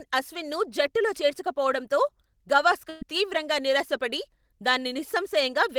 అశ్విన్ను జట్టులో చేర్చకపోవటంతో గవాస్కర్ తీవ్రంగా నిరాశపడి, దాన్ని నిస్సంశయంగా